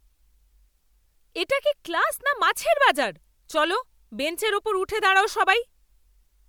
এটা কি ক্লাস না মাছের বাজার? চলো, বেঞ্চের ওপর উঠে দাঁড়াও সবাই!